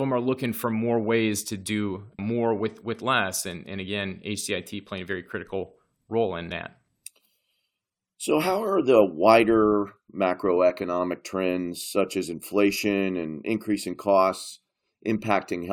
them are looking for more ways to do more with, with less. And, and again, HCIT playing a very critical role in that. So, how are the wider macroeconomic trends, such as inflation and increasing costs, impacting